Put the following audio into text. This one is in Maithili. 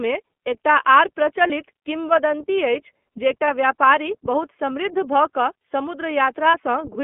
एकटा आर प्रचलित किम्वदन्ती अछि जे एकटा व्यापारी बहुत समृद्ध भऽ कऽ समुद्र यात्रासँ घुरि